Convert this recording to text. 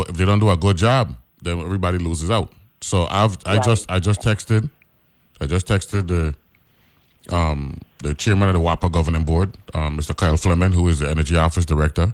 do if they don't do a good job, then everybody loses out. So I've I right. just I just texted, I just texted the um, the chairman of the WAPA governing board, um, Mr. Kyle Fleming, who is the energy office director,